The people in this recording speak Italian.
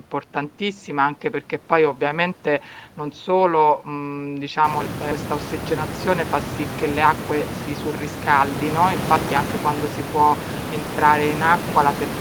importantissima, anche perché poi ovviamente non solo, mh, diciamo, il- questa ossigenazione fa sì che le acque si surriscaldino, infatti anche quando si può entrare in acqua la